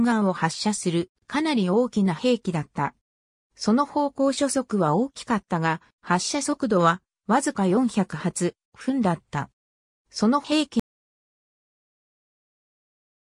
丸を発射するかなり大きな兵器だった。その方向初速は大きかったが、発射速度はわずか400発、分だった。その兵器機